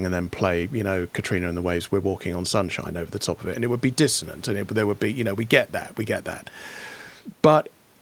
and then play, you know, Katrina and the Waves, We're Walking on Sunshine over the top of it. And it would be dissonant. And it, there would be, you know, we get that, we get that. But